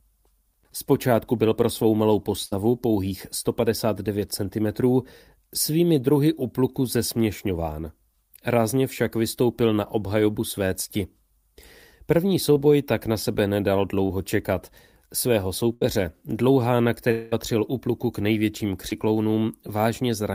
Zpočátku byl pro svou malou postavu pouhých 159 cm svými druhy upluku zesměšňován. Rázně však vystoupil na obhajobu své cti. První souboj tak na sebe nedal dlouho čekat. Svého soupeře, dlouhá na který patřil upluku k největším křiklounům, vážně